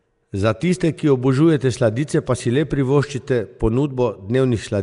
Za tiste, ki obožujete sladice pa si le privoščite ponudbo dnevnih